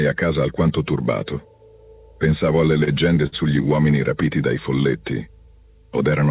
a casa alquanto turbato. Pensavo alle leggende sugli uomini rapiti dai folletti, Od erano